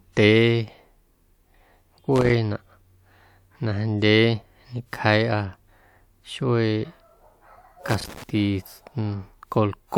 wendyee ncueenaꞌ najndyee ñecjeiiꞌa xueeꞌ caxti tscolcoo,